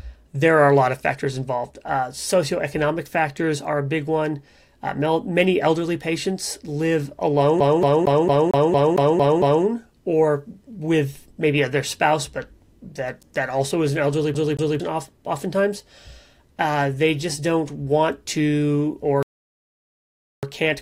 there are a lot of factors involved. Uh, socioeconomic factors are a big one. Uh, many elderly patients live alone or with maybe their spouse, but that that also is an elderly person. Off, oftentimes, uh, they just don't want to or can't